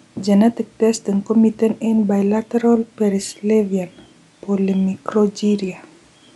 Genetic testing komiten eng' biletaral perisylvanian polymicrogyria